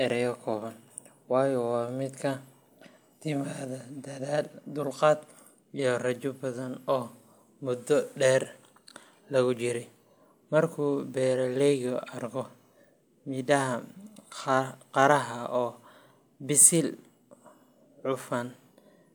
erayo kooban, waayo waa mid ka timaadda dadaal, dulqaad, iyo rajo badan oo muddo dheer lagu jiray. Markuu beeraleygu arko midhaha qaraha oo bisil, cufan,